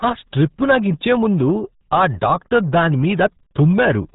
ఆ స్ట్రిప్ నాకు ఇచ్చే ముందు ఆ డాక్టరు దానిమీద తుమ్మారు.